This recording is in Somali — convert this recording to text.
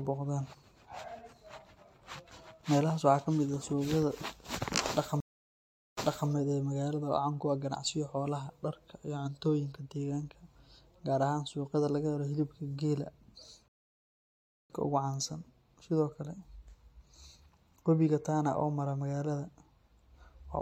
booqdaan. Meelahaas waxaa ka mid ah suuqyada dhaqameed ee magaalada oo caan ku ah ganacsiga xoolaha, dharka, iyo cuntooyinka deegaanka, gaar ahaan suuqyada laga helo hilibka geela midka ugu caansan. Sidoo kale, wabiga Tana oo mara magaalada waxa